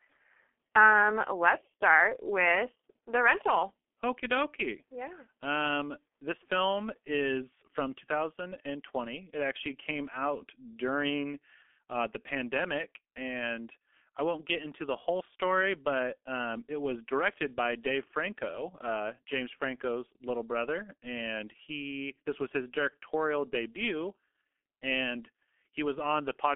Um, let's start with the rental. Okie dokie. Yeah. Um, this film is from 2020. It actually came out during uh, the pandemic, and I won't get into the whole story, but um, it was directed by Dave Franco, uh, James Franco's little brother, and he this was his directorial debut and he was on the